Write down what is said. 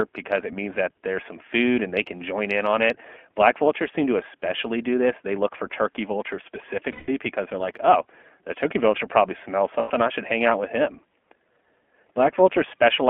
because it means that there's some food and they can join in on it. Black vultures seem to especially do this. They look for turkey vultures specifically because they're like, oh, the turkey vulture probably smells something. I should hang out with him. Black vultures specialize